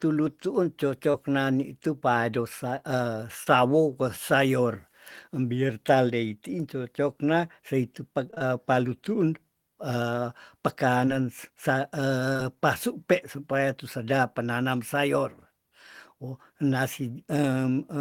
titulutuun cocok nani tu padosa sawo ko sayor bir taldeiti cocok na sei tu pak palutuun pekanen pasu pe supaya tu sedap penanam sayor woh nasi